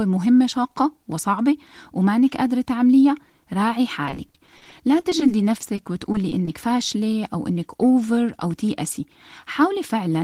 مهمة شاقة وصعبة ومانك قادرة تعمليها راعي حالك لا تجلدي نفسك وتقولي انك فاشلة او انك اوفر او تيأسي حاولي فعلا